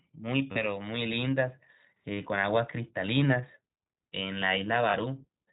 muy, pero muy lindas, eh, con aguas cristalinas. En la isla Barú